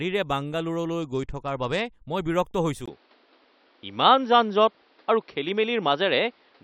গাড়ীৰে বাংগালোৰলৈ গৈ থকাৰ বাবে মই বিৰক্ত হৈছোঁ। ইমান যান-জঁট আৰু খেলিমেলিৰ মাজেৰে